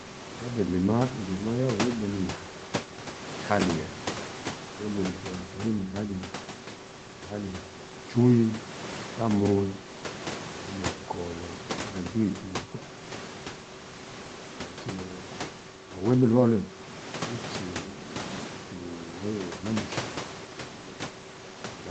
Wembe ndema ndema ya wembe nihao, nihaliya. Wembe nichorwie kwarima ihaliya, ihaliya nchui hata mboghoe, haliya kolo, na njui zinji kwahaliya kho eh! Henachio na wembe luale luchi- luchi tino lileloliwe na mashine haghire mashine rehajira mira